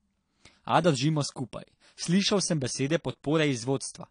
A držimo skupaj, slišal sem besede podpore iz vodstva.